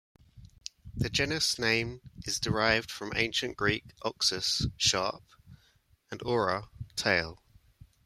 The genus name is derived from Ancient Greek "oxus", "sharp", and "oura", "tail".